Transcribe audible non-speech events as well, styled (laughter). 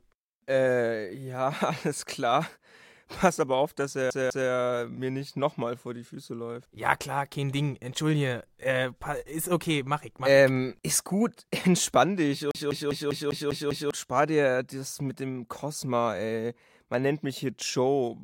Äh, ja, (laughs) alles klar. Pass aber auf, dass er mir nicht nochmal vor die Füße läuft. Ja, klar, kein Ding. Entschuldige. Äh, ist okay, mach ich, mach ich. Ähm, ist gut. (laughs) Entspann dich und spar dir das mit dem Cosma, ey. Man nennt mich hier Joe.